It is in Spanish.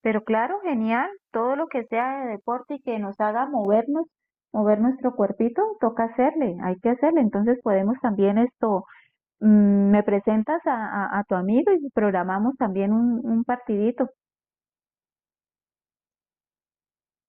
Pero claro, genial, todo lo que sea de deporte y que nos haga movernos, mover nuestro cuerpito, toca hacerle, hay que hacerle. Entonces podemos también esto, mm, me presentas a, a, a tu amigo y programamos también un, un partidito.